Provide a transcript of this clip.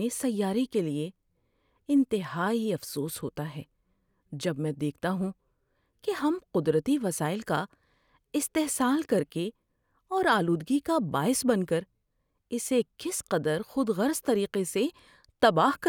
سیارے کے لیے انتہائی افسوس ہوتا ہے جب میں دیکھتا ہوں کہ ہم قدرتی وسائل کا استحصال کر کے اور آلودگی کا باعث بن کر اسے کس قدر خود غرض طریقے سے تباہ کر